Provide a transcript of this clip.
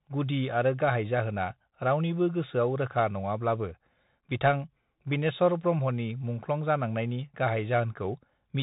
गुदि आरो गाहाइ जाहोना रावनिबो गोसोआव रोखा नङाब्लाबो बिथां बिनेश्वर ब्रह्मनि मुंख्लं जानांनायनि गाहाइ जाहोनखौ